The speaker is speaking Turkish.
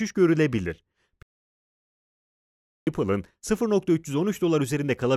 görülebilir. Ripple'ın 0.313 dolar üzerinde